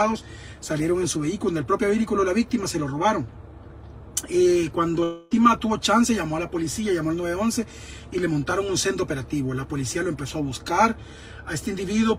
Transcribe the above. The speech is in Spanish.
salieron en su vehículo, en el propio vehículo de la víctima, se lo robaron. Eh, cuando víctima tuvo chance, llamó a la policía, llamó al 911 y le montaron un centro operativo. La policía lo empezó a buscar a este individuo